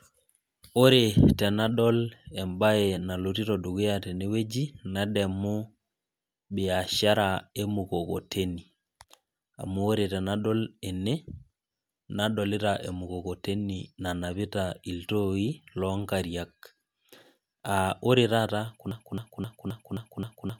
Ore tenadol ebae nalotito dukuya tenewueji, nademu biashara emukokoteni. Amu ore tenadol tene, nadolita emukokoteni nanapita iltooi, lonkariak. Ah ore taata kuna